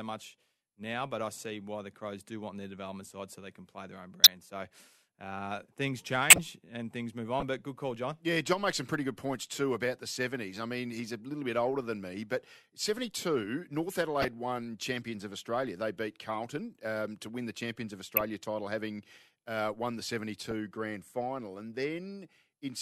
much now, but I see why the Crows do want their development side so they can play their own brand. So uh, things change and things move on. But good call, John. Yeah, John makes some pretty good points too about the 70s. I mean, he's a little bit older than me, but 72, North Adelaide won Champions of Australia. They beat Carlton um, to win the Champions of Australia title, having uh, won the 72 grand final. And then in